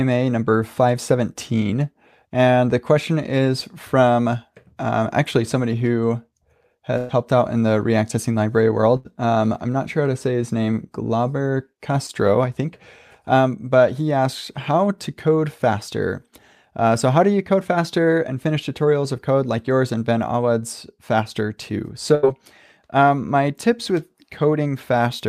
AMA number 517. And the question is from um, actually somebody who has helped out in the React Testing Library world. Um, I'm not sure how to say his name, Glauber Castro, I think. Um, but he asks how to code faster. Uh, so, how do you code faster and finish tutorials of code like yours and Ben Awad's faster too? So, um, my tips with coding faster.